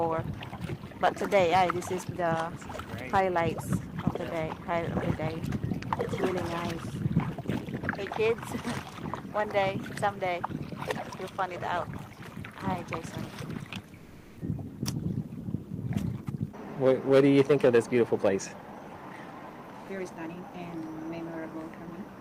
But today, yeah, this is the this is highlights of the day. Highlight of the day. It's really nice. Hey kids, one day, someday, you'll find it out. Hi, Jason. What, what do you think of this beautiful place? Very stunning and